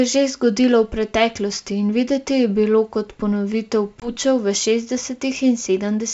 že zgodilo v preteklosti in videti je bilo kot ponovitev pučev v šestdesetih in sedemdesetih